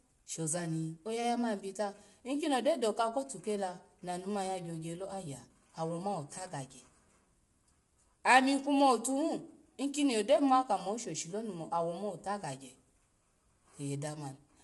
sho zani oyaya ma bita, ikino gyo doka kotu kela, nanu ma ya gyogya lo, aya awo ma otagagya, ami kuma otuhi inkono gyo mamo shoshilo ni ma wo ma ota gagya oyedamani